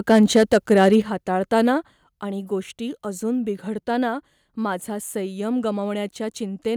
ग्राहकांच्या तक्रारी हाताळताना आणि गोष्टी अजून बिघडताना माझा संयम गमावण्याच्या चिंतेने